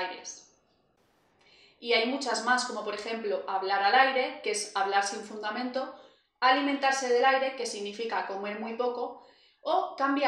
aires. Y hay muchas más, como por ejemplo hablar al aire, que es hablar sin fundamento, alimentarse del aire, que significa comer muy poco, o cambiar